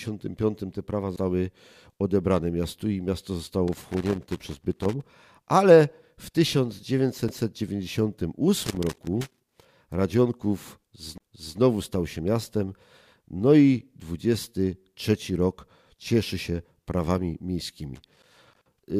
75 te prawa zostały odebrane miastu i miasto zostało wchłonięte przez Bytom, ale w 1998 roku Radzionków znowu stał się miastem, no i 23 rok cieszy się prawami miejskimi. Y,